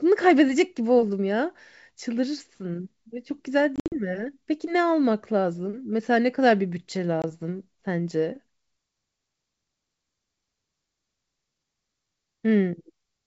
kaybedecek gibi oldum ya. Çıldırırsın. Ve çok güzel değil mi? Peki ne almak lazım? Mesela ne kadar bir bütçe lazım sence? Hmm,